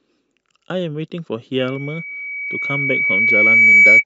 I am waiting for Hjalmer to come back from Jalan Mendaki